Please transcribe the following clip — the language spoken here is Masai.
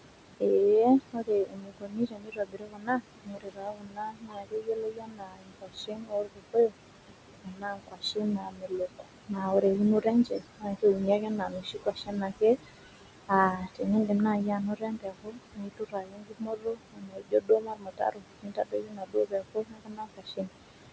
Eeh ore eneikuni teneitobiri kuna, amu ore taa kuna naakeyioloi anaa nkuashin orkokoyo anaa nkuashin naamelok. Naa ore eunoto enche naakeuni anaa noshi kuashin ake aah tinindim nai anoto empeku naaiturr ake engumoto anaaijo duo molmutaro nintadoiki naduo peku ekuna kuashin.